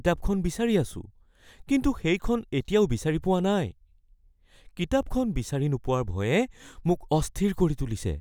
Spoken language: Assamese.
কিতাপখন বিচাৰি আছো কিন্তু সেইখন এতিয়াও বিচাৰি পোৱা নাই। কিতাপখন বিচাৰি নোপোৱাৰ ভয়ে মোক অস্থিৰ কৰি তুলিছে।